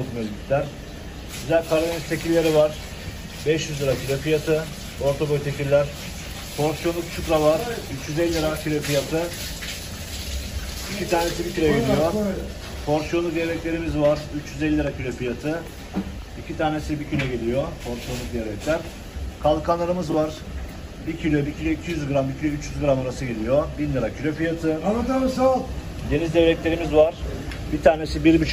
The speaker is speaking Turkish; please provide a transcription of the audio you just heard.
Güzel Karadeniz tekilleri var. 500 lira kilo fiyatı. Orta boy tekiller. Porsiyonlu çupra var. 350 lira kilo fiyatı. İki tanesi bir kilo geliyor. Porsiyonlu gevreklerimiz var. 350 lira kilo fiyatı. İki tanesi bir kilo geliyor. Porsiyonlu gevrekler. Kalkanlarımız var. 1 kilo, 1 kilo 200 gram, 1 kilo 300 gram arası geliyor. 1000 lira kilo fiyatı. Anlatalım sağ ol. Deniz devreklerimiz var. Bir tanesi 1,5